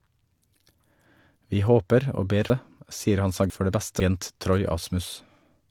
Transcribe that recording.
- Vi håper og ber for det beste, sier hans agent Troy Asmus.